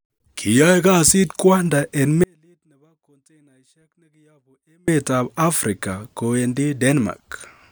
Kiyoe kasit kwanda en emetab Africa kowendi Denmark.